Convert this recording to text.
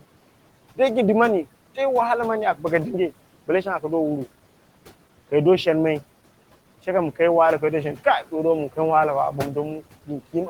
dai kindi mani dai wahala mani boko dinghe mondin shang aka do wuru kai do shen mai, shakam kai waara aka do ɓalmai kai ɗuwa ɗuwa mɨn kang wahala fa bomu gɨn kum